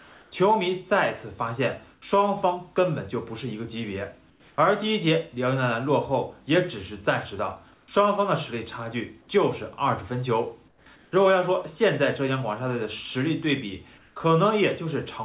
球迷再次发现双方根本就不是一个级别。而第一节辽宁男篮落后也只是暂时的，双方的实力差距就是二十分球。如果要说现在浙江广厦队的实力对比，可能也就是常